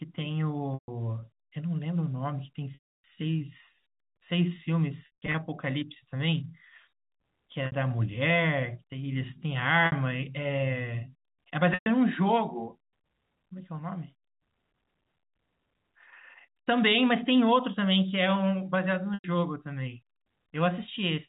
tem o... Eu não lembro o nome, que tem seis, seis filmes, que é Apocalipse também, que é da mulher, que tem, eles têm arma, é, é baseado em um jogo. Como é que é o nome? Também, mas tem outro também que é um baseado no jogo também. Eu assisti esse